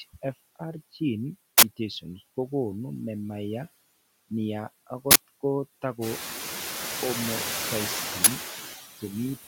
gene mutations kokonu ne ma yaa nia, akot ko taku, homocysteine che mi